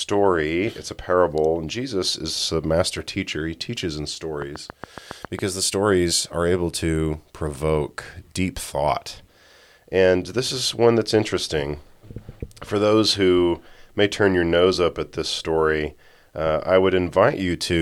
story. It's a parable, and Jesus is the master teacher. He teaches in stories because the stories are able to provoke deep thought. And this is one that's interesting. For those who may turn your nose up at this story, uh, I would invite you